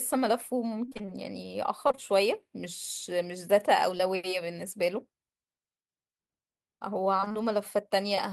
لسه ملفه ممكن يعني يأخر شوية مش مش ذات أولوية بالنسبة له هو عنده ملفات تانية